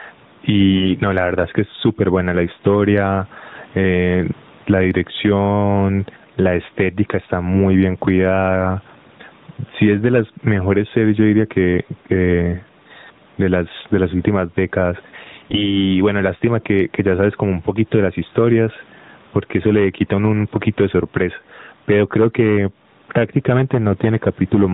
Y no, la verdad es que es súper buena la historia, eh, la dirección, la estética está muy bien cuidada. Sí es de las mejores series, yo diría que, que de las, de las últimas décadas. Y bueno, lástima que, que ya sabes como un poquito de las historias, porque eso le quita un un poquito de sorpresa. Pero creo que prácticamente no tiene capítulo